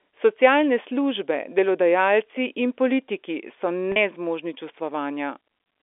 Socialne službe, delodajalci in politiki so nezmožni sočustvovanja.